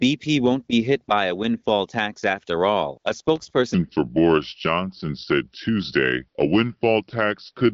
BP won't be hit by a windfall tax after all. A spokesperson for Boris Johnson said Tuesday a windfall tax could